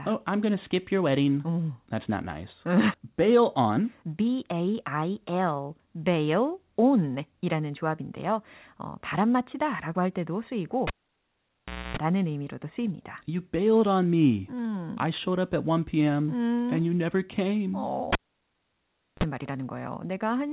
Oh, I'm gonna skip your wedding. 음. That's not nice. bail on B A I L bail on이라는 조합인데요. 어, 맞히다라고 할 때도 쓰이고 저버리다라는 의미로도 쓰입니다. You bailed on me. 음. I showed up at 1 p.m. 음. and you never came. 어, 있는 말이라는 거예요. 내가